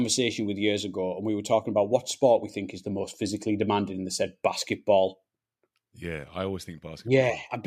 conversation with years ago, and we were talking about what sport we think is the most physically demanding, and they said basketball. Yeah, I always think basketball. Yeah, I've